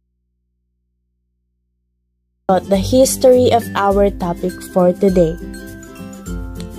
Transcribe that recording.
about the history of our topic for today.